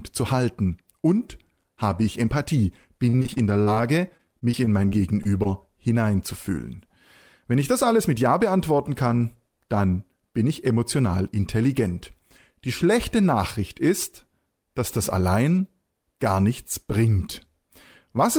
zu halten? Und habe ich Empathie? Bin ich in der Lage, mich in mein Gegenüber hineinzufühlen? Wenn ich das alles mit Ja beantworten kann, dann bin ich emotional intelligent. Die schlechte Nachricht ist, dass das allein gar nichts bringt. Was